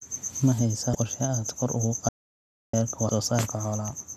Mahaysaa qorshe aad kor ugu heerka wax-soosaarka xoolaha?